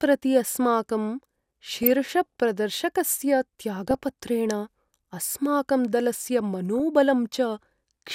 अस्माकं शीर्षप्रदर्शकस्य त्यागपत्रेण अस्माकं दलस्य मनोबलं च